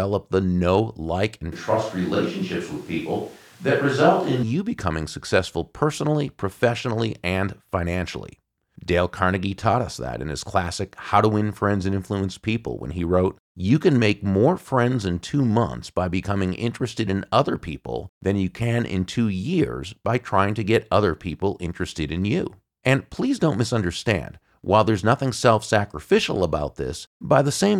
develop the know, like, and trust relationships with people that result in you becoming successful personally, professionally, and financially. Dale Carnegie taught us that in his classic How to Win Friends and Influence People when he wrote, You can make more friends in two months by becoming interested in other people than you can in two years by trying to get other people interested in you. And please don't misunderstand. While there's nothing self sacrificial about this, by the same